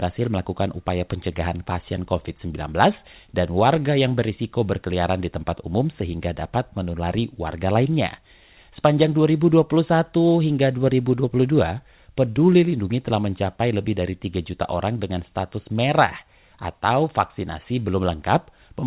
berhasil melakukan upaya pencegahan pasien COVID-19 dan warga yang berisiko berkeliaran di tempat umum sehingga dapat menulari warga lainnya. Sepanjang 2021 hingga 2022, peduli lindungi telah mencapai lebih dari 3 juta orang dengan status merah atau vaksinasi belum lengkap,